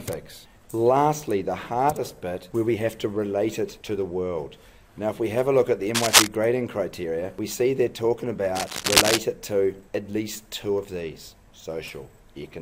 fix. Lastly, the hardest bit where we have to relate it to the world. Now, if we have a look at the MYP grading criteria, we see they're talking about relate it to at least two of these social,